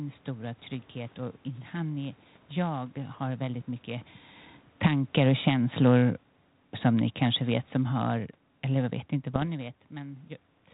stora trygghet och han är, jag har väldigt mycket tankar och känslor som ni kanske vet som har... eller jag vet inte vad ni vet, men jag,